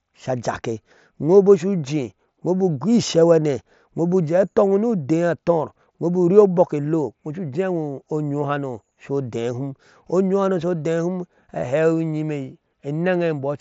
sha ajakke iŋo bik ujee inɔ uba gɔɔ ishɛwhane iŋo bik ujee atɔnni ni udee atɔɔr ino bik uriri obɔk elo shujeedo onyohano sho ode hum, onyohano sho deehum, ahewiyime enɛnŋi imbɔɔ